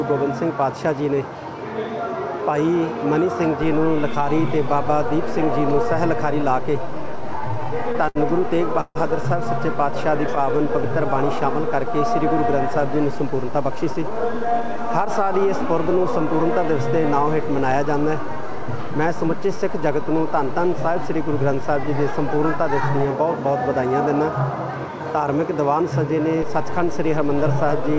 ਗੋਬਿੰਦ ਸਿੰਘ ਪਾਤਸ਼ਾਹ ਜੀ ਨੇ ਭਾਈ ਮਨੀ ਸਿੰਘ ਜੀ ਨੂੰ ਲਖਾਰੀ ਤੇ ਬਾਬਾ ਦੀਪ ਸਿੰਘ ਜੀ ਨੂੰ ਸਹਿ ਲਖਾਰੀ ਲਾ ਕੇ ਧੰਨ ਗੁਰੂ ਤੇਗ ਬਹਾਦਰ ਸਾਹਿਬ ਸੱਚੇ ਪਾਤਸ਼ਾਹ ਦੀ ਪਾਵਨ ਪਵਿੱਤਰ ਬਾਣੀ ਸ਼ਾਮਲ ਕਰਕੇ ਸ੍ਰੀ ਗੁਰੂ ਗ੍ਰੰਥ ਸਾਹਿਬ ਜੀ ਨੂੰ ਸੰਪੂਰਨਤਾ ਬਖਸ਼ੀ ਸੀ ਹਰ ਸਾਲ ਇਸ ਪੁਰਬ ਨੂੰ ਸੰਪੂਰਨਤਾ ਦਿਵਸ ਦੇ ਨਾਂ ਹੇਠ ਮਨਾਇਆ ਜਾਂਦਾ ਹੈ ਮੈਂ ਸਮੁੱਚੇ ਸਿੱਖ ਜਗਤ ਨੂੰ ਧੰਨ ਧੰਨ ਸਾਹਿਬ ਸ੍ਰੀ ਗੁਰੂ ਗ੍ਰੰਥ ਸਾਹਿਬ ਜੀ ਦੇ ਸੰਪੂਰਨਤਾ ਦੇ ਦੀਆਂ ਬਹੁਤ-ਬਹੁਤ ਵਧਾਈਆਂ ਦਿੰਦਾ ਧਾਰਮਿਕ ਦੀਵਾਨ ਸਜੇ ਨੇ ਸੱਚਖੰਡ ਸ੍ਰੀ ਹਰਮੰਦਰ ਸਾਹਿਬ ਜੀ ਸ੍ਰੀ ਦਰਬਾਰ